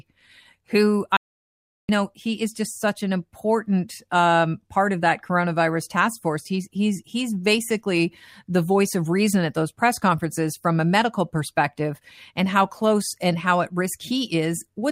who I know, he is just such an important um, part of that coronavirus task force. He's he's he's basically the voice of reason at those press conferences from a medical perspective, and how close and how at risk he is. What's